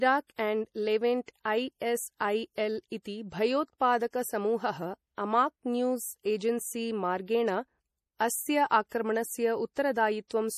Iraq and Levant I S I L इति भयोत्पादकसमूहः Amaq news agency मार्गेण अस्य आक्रमणस्य उत्तरदायित्वं